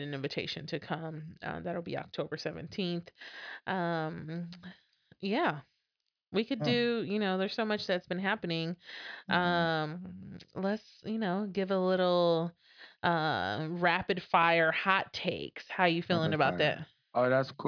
an invitation to come. Uh, that'll be October 17th. Um, yeah we could hmm. do you know there's so much that's been happening mm-hmm. um let's you know give a little uh rapid fire hot takes how you feeling rapid about fire. that oh that's